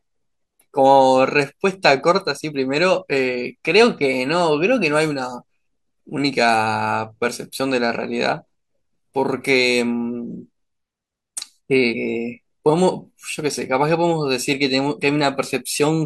como respuesta corta, sí, primero, eh, creo que no, creo que no hay una única percepción de la realidad, porque mm, eh, podemos, yo qué sé, capaz que podemos decir que, tenemos, que hay una percepción